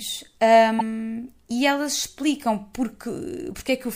um, e elas explicam porque, porque é que o